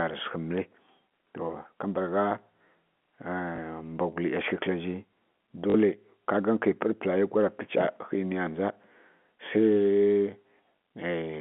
niyarǝ sǝghǝ mǝli mbwagwulǝ ˈyashǝghǝ kǝla zhi ka ga kyai ˈpǝr pǝla yi kha war ˈpǝcha sai